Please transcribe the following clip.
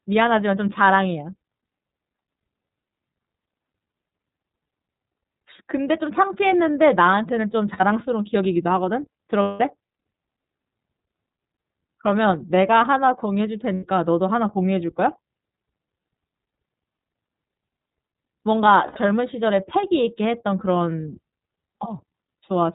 미안하지만 좀 자랑이야. 근데 좀 창피했는데 나한테는 좀 자랑스러운 기억이기도 하거든. 들어볼래? 그러면 내가 하나 공유해줄 테니까 너도 하나 공유해줄 거야? 뭔가 젊은 시절에 패기 있게 했던 그런 어, 좋아,